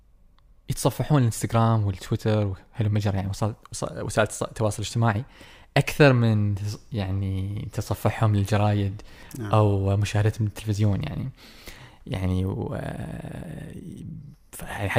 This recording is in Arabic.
يتصفحون الانستغرام والتويتر وهالمجر يعني وسائل التواصل الاجتماعي اكثر من يعني تصفحهم للجرايد نعم. او مشاهدتهم للتلفزيون يعني يعني و... يعني